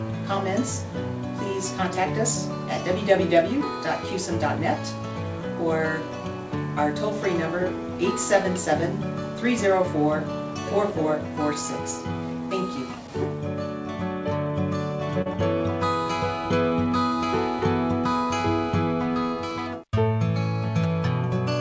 comments, please contact us at www.qsum.net or our toll-free number 877 304 4446.